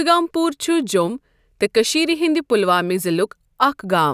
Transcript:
پۄدگامپور چھُ جۆم تہٕ کٔشیٖر ہنٛدِ پُلوامِہ ضِلُک اَکھ گام۔